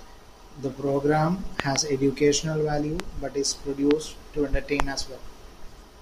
The program has educational value, but is produced to entertain as well.